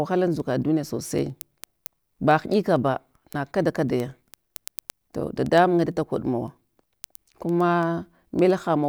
wahalan ndzuka duniniya sosai ba hiɗika ba na kada kadaya, to dadamun ye da takoɗ mawa kuma melhamawa